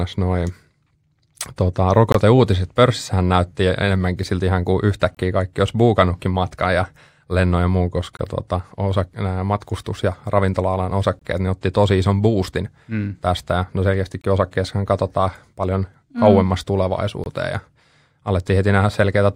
noin tota, rokoteuutiset. Pörssissähän näytti enemmänkin silti ihan kuin yhtäkkiä kaikki olisi buukannutkin matkaa ja – lennon ja muu, koska tota, osak- nämä matkustus- ja ravintola-alan osakkeet, ne niin otti tosi ison boostin mm. tästä. No selkeästikin osakkeessahan katsotaan paljon mm. kauemmas mm. tulevaisuuteen ja alettiin heti nähdä selkeää